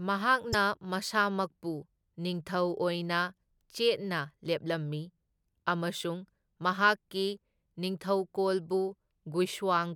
ꯃꯍꯥꯛꯅ ꯃꯁꯥꯃꯛꯄꯨ ꯅꯤꯡꯊꯧ ꯑꯣꯏꯅ ꯆꯦꯠꯅ ꯂꯦꯞꯂꯝꯃꯤ ꯑꯃꯁꯨꯡ ꯃꯍꯥꯛꯀꯤ ꯅꯤꯡꯊꯧꯀꯣꯜꯕꯨ ꯒꯨꯏꯁ꯭ꯋꯥꯡ